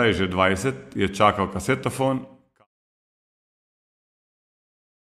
zdaj že dvajset, je čakal kasetofon, Katjo, ki je bila stara štirinajst, pa nova